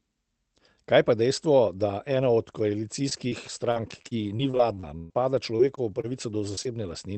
Kaj pa dejstvo, da ena od koalicijskih strank, ki ni vladna, napada človekovo pravico do zasebne lastnine?